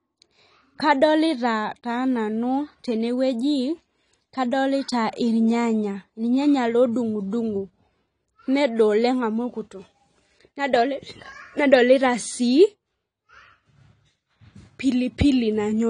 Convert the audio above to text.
Kadolita taa nanu tenewueji, kadolita irnyanya, irnyanya lodungdungo nedo oleng amu ekuto, nadolita si pilipili nanyori